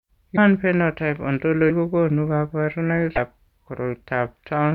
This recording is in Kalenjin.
Human Phenotype Ontology kokonu kabarunoikab koriotoab Townes